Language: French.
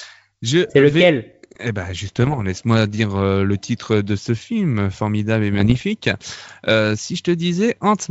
C'est lequel Eh ben justement, laisse-moi dire euh, le titre de ce film, formidable et magnifique. Euh, si je te disais